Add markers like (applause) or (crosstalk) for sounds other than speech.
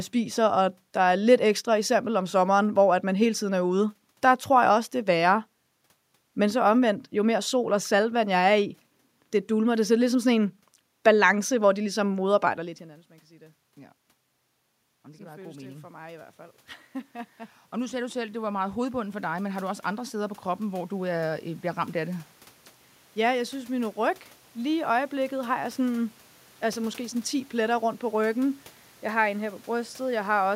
spiser, og der er lidt ekstra, eksempel om sommeren, hvor at man hele tiden er ude, der tror jeg også, det er værre. Men så omvendt, jo mere sol og saltvand jeg er i, det dulmer. Det er ligesom sådan en, balance, hvor de ligesom modarbejder lidt hinanden, hvis man kan sige det. Ja. Om det kan være god mening. for mig i hvert fald. (laughs) og nu sagde du selv, at det var meget hovedbunden for dig, men har du også andre steder på kroppen, hvor du er, øh, bliver ramt af det? Ja, jeg synes, min ryg, lige i øjeblikket har jeg sådan, altså måske sådan 10 pletter rundt på ryggen. Jeg har en her på brystet, jeg har